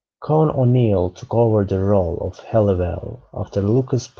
Con O'Neill took over the role of Halliwell after Lucas